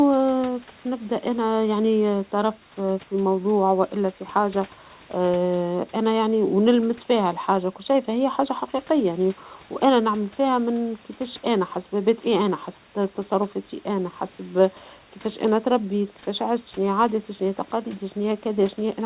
كيف نبدا أنا يعني طرف في موضوع وإلا في حاجة اا انا يعني ونلمس فيها الحاجة كو شايفة هي حاجة حقيقية يعني وانا نعمل فيها من كيفاش انا حسب مبادئى أنا حسب تصرفتي أنا حسب كيفاش أنا تربيت كيفاش عشت، شنيا عاداتى شنيا إعتقاداتى شنيا كذا شنيا أنا